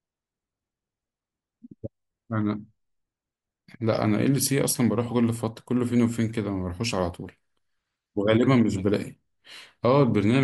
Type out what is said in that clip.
انا لا انا ال سي اصلا بروح كل فتره كل فين وفين كده ما بروحوش على طول وغالبا مش بلاقي اه البرنامج